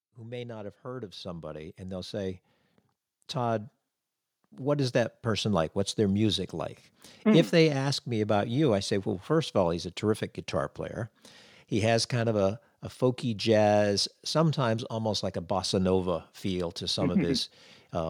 who may not have heard of somebody, and they'll say, Todd, what is that person like? What's their music like? Mm. If they ask me about you, I say, well, first of all, he's a terrific guitar player. He has kind of a, a folky jazz, sometimes almost like a bossa nova feel to some mm-hmm. of his. Um,